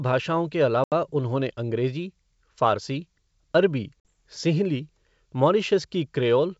भाषाओं के अलावा उन्होंने अंग्रेजी, फ़ारसी, अरबी, सिंहली, मॉरीशस की क्रेओल